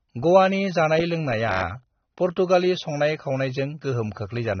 गोवानि जानाय-लोंनायआ पुर्तगाली संनाय-खावनायजों गोहोम खोख्लैजानाय।